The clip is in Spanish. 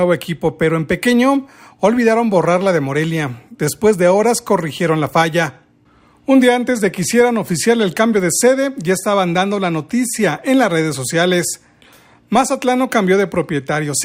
nuevo equipo, pero en pequeño olvidaron borrarla de Morelia. Después de horas corrigieron la falla. Un día antes de que hicieran oficial el cambio de sede, ya estaban dando la noticia en las redes sociales. Mazatlán cambió de propietario,